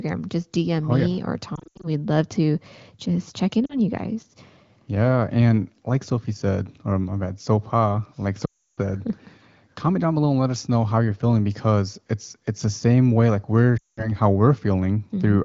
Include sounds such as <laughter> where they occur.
Just DM oh, me yeah. or Tommy. We'd love to just check in on you guys. Yeah. And like Sophie said, or my bad, Sopa, like Sopa said, <laughs> comment down below and let us know how you're feeling because it's it's the same way like we're how we're feeling mm-hmm. through